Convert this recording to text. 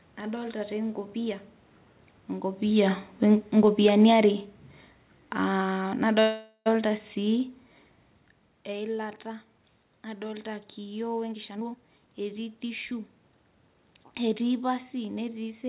adolita taa enkopiyani aare nadolita sii eilata, nadolita nkiyoo oo nkishanuoo, etii tissue etii pasii, netii